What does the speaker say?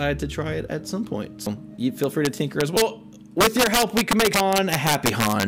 to try it at some point so you feel free to tinker as so with your help we can make han a happy han